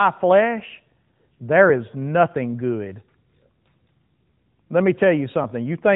flesh there is nothing good. Let me tell you something. You think